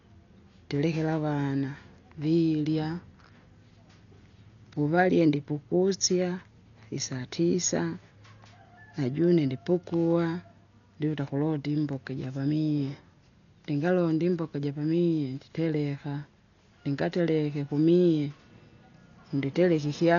ndilikira avana virya, vuvalye ndipukusya, istisa, najune ndipukuwa ndiuta kulonda imboka ijapamie. Ndingalonda imboka japamie nditereka, ningatereke kumie, nditereka